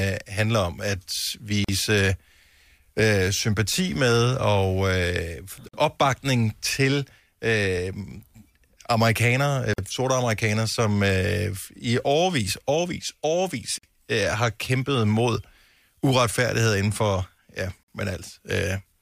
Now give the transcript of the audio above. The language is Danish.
handler om at vise øh, sympati med og øh, opbakning til øh, amerikanere, øh, sorte amerikanere, som øh, i årvis, årvis, årvis øh, har kæmpet mod uretfærdighed inden for, ja, men alt. Øh,